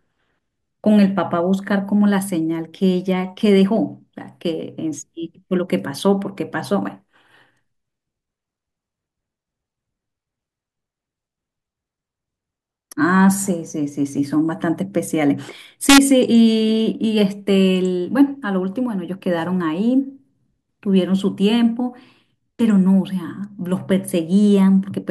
con el papá buscar como la señal que ella, que dejó, o sea, que en sí fue lo que pasó, por qué pasó, bueno. Ah, sí, sí, sí, sí, son bastante especiales. Sí, sí, y, y este, el- bueno, a lo último, bueno, ellos quedaron ahí, tuvieron su tiempo. Pero no, o sea, los perseguían, porque